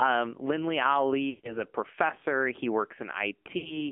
Um, Linley Ali professor, he works in IT, he's